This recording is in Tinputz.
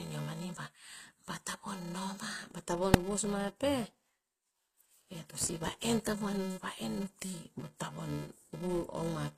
kaneo manih bah, ba tavon noma, ba tavon vos ma peh, etosih va'en tamoan, va'en o ti, ba tavon vu ong ma